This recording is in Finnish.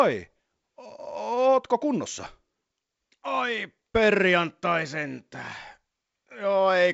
Hoi! ootko kunnossa? Ai perjantai sentä. Joo, ei